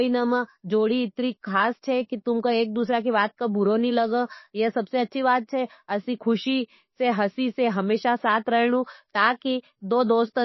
दोइनो की जोड़ी इतनी खास छे के तुमक एक दूसरे की बात का बुरा नी लगा, ये सबसे अच्छी बात छे। असि हसी से खुशी से साथ रहवा ताकि दो दोस्तान